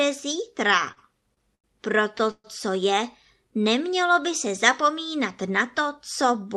zítra. Proto, co je, nemělo by se zapomínat na to, co